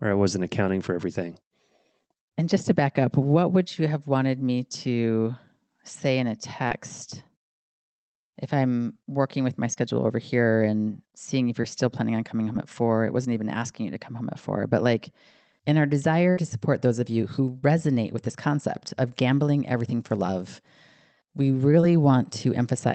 or I wasn't accounting for everything. And just to back up, what would you have wanted me to say in a text if I'm working with my schedule over here and seeing if you're still planning on coming home at four, it wasn't even asking you to come home at four, but like in our desire to support those of you who resonate with this concept of gambling everything for love, we really want to emphasize